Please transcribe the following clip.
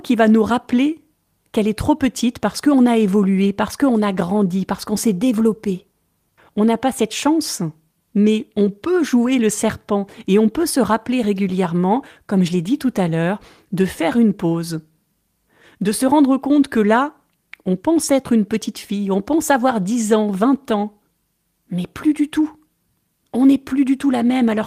qui va nous rappeler qu'elle est trop petite parce qu'on a évolué, parce qu'on a grandi, parce qu'on s'est développé. On n'a pas cette chance mais on peut jouer le serpent et on peut se rappeler régulièrement, comme je l'ai dit tout à l'heure, de faire une pause, de se rendre compte que là, on pense être une petite fille, on pense avoir dix ans, vingt ans, mais plus du tout. On n'est plus du tout la même alors